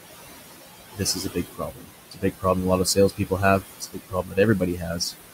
this is a big problem. It's a big problem a lot of salespeople have. It's a big problem that everybody has.